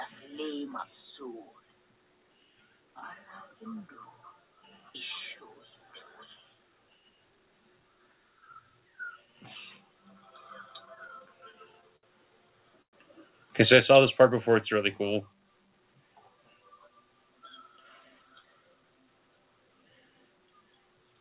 flame of souls. All I can do is show you the way. so I saw this part before. It's really cool.